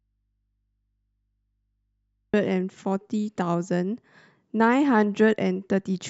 and forty thousand nine hundred and thirty